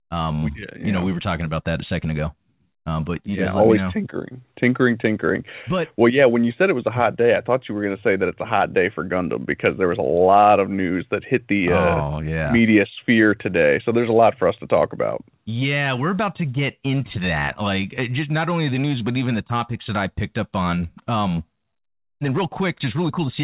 Um, yeah. you know, we were talking about that a second ago. Um, but you yeah, always tinkering, tinkering, tinkering. But well, yeah, when you said it was a hot day, I thought you were going to say that it's a hot day for Gundam because there was a lot of news that hit the uh, oh, yeah. media sphere today. So there's a lot for us to talk about. Yeah, we're about to get into that. Like uh, just not only the news, but even the topics that I picked up on. Um, then real quick, just really cool to see